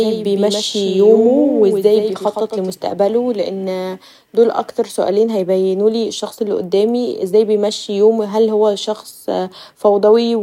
ازاي بيمشي يومه و ازاي بيخطط لمستقبله لان دول اكتر سؤالين هيبينولي الشخص اللي قدامي ازاي بيمشي يومه هل هو شخص فوضوي